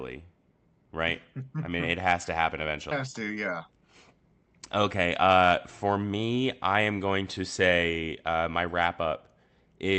Right? I mean, it has to happen eventually. to, yeah. Okay. Uh, for me, I am going to say uh, my wrap up